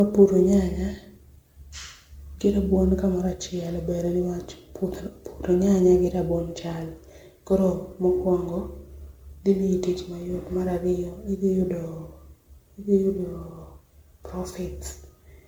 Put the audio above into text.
puro nyanya gi rabuon kamoro achiel ber niwach puro nyanya gi rabuon chal, koro mokuongo gimiyi tich mayot, mar ariyo idhi yudo, idhi yudo profits